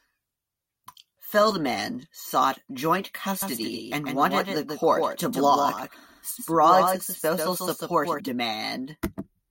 Feldman sought joint custody and wanted the court to block Sprague's spousal support demand.